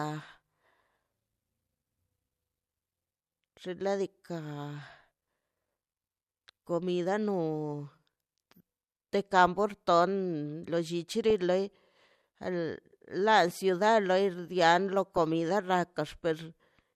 xinaldika comida nu te kaporton lo llichiri loi a ciudad loi rian lo comida la kaxpex